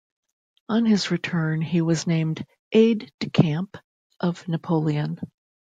On his return he was named aide-de-camp of Napoleon.